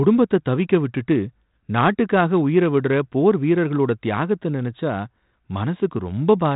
குடும்பத்த தவிக்க விட்டுட்டு நாட்டுக்காக உயிரை விடுற போர் வீரர்களோட தியாகத்த நெனச்சா மனசுக்கு ரொம்ப